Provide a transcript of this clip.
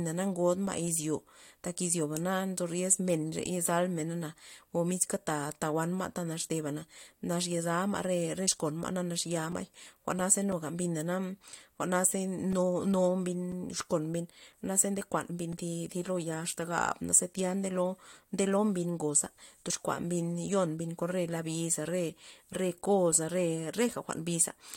na ngod ma' izyo tak izyoba na nzo riez men yazal mena na o miska ta- ta jwa'n ma' ta nax tebana yoza ma' re exkon ma' nax ya ma'y mbay jwa'na nuga mbina jwa'naze no- nno mbin exkon mbin, naze nde kuan mbin thi thi lugar axta gab tya ndelo nde lo mbin ngo za ndyoxkua mbin yon mbin kon re la biza re re koza re reja jwa'n biza